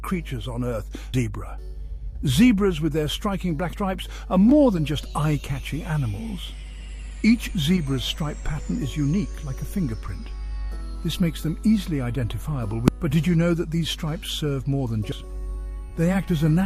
creatures on Earth, zebra. Zebras with their striking black stripes are more than just eye-catching animals. Each zebra's stripe pattern is unique, like a fingerprint. This makes them easily identifiable within But did you know that these stripes serve more than just They act as a